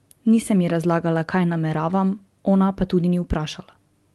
Nisem ji razlagala, kaj nameravam, ona pa tudi ni vprašala.